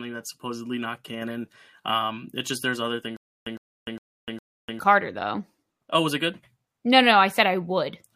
that's supposedly not canon. Um, it's just there's other things Carter though. Oh, was it good? No, no, I said I would.